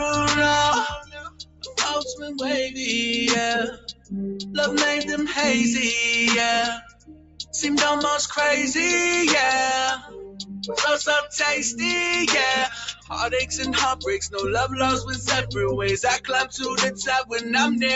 through now. The folks been wavy, yeah. Love made them hazy almost crazy, yeah. So, so tasty, yeah. Heartaches and heartbreaks, no love lost with separate ways. I climb to the top when I'm there,